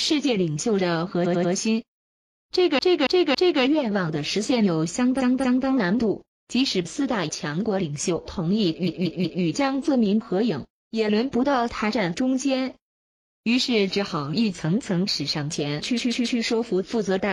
世界领袖的核心。这个愿望的实现有相当难度，即使四大强国领袖同意与江泽民合影，也轮不到他站中间。于是只好一层层使上前去说服负责大